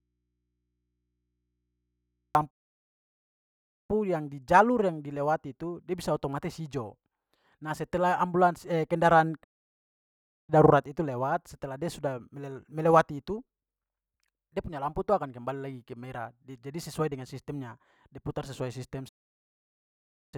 lampu yang di jalur yang dilewat itu dia bisa otomatis hijau. Nah, setelah ambulance eh kendaraan darurat itu lewat setelah dia sudah melewati itu dia punya lampu tu akan kembali lagi ke merah. Ja-jadi sesuai dengan sistemnya- diputar sesuai sistem